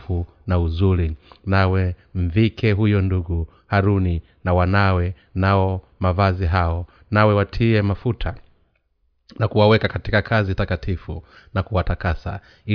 na uzuri nawe mvike huyo ndugu haruni na wanawe nao mavazi hao nawe watie mafuta na kuwaweka katika kazi takatifu na kuwatakasa ili